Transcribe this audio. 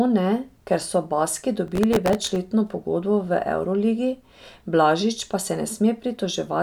ne, ker so Baski dobili večletno pogodbo v evroligi, Blažič pa se ne sme pritoževati